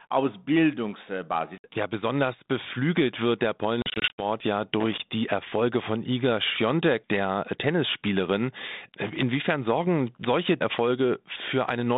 Ausbildungsbasis. Ja, besonders beflügelt wird der polnische Sport ja durch die Erfolge von Iga Świątek, der Tennisspielerin. Inwiefern sorgen solche Erfolge für eine